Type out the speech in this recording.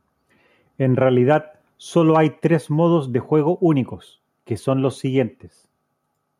En realidad, solo hay tres modos de juego únicos, que son los siguientes.